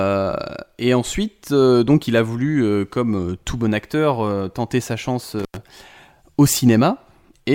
et ensuite, donc, il a voulu, comme tout bon acteur, tenter sa chance au cinéma.